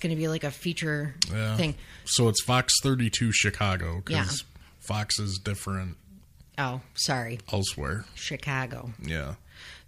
gonna be like a feature yeah. thing. So it's Fox 32 Chicago because yeah. Fox is different. Oh, sorry. Elsewhere, Chicago. Yeah.